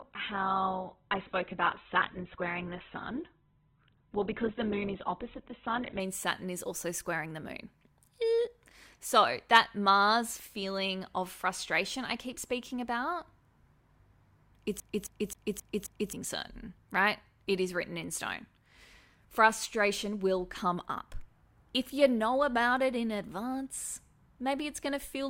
how I spoke about Saturn squaring the sun? Well, because the moon is opposite the sun, it means Saturn is also squaring the moon. So, that Mars feeling of frustration I keep speaking about, it's fucking certain, right? It is written in stone. Frustration will come up. If you know about it in advance, maybe it's going to feel